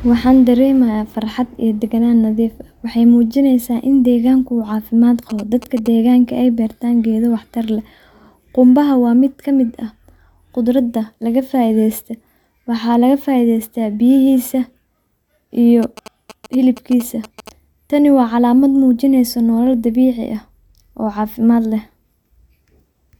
waxan daremayaa farxaad iyo deganaan nadiif aah. waxey muujineysa iin degaankuu uu cafimaad qaabo dadkaa degaanka ey bertaan geeda waax taar leeh. quunbaha waa miid kamiid aah qudrataa lagaa faideystoo waxa lagaa faiideysta biyihiisa iyo hilibkiisa taani waa calamaad muujineyso nolool dabicii aah oo cafimaad leh.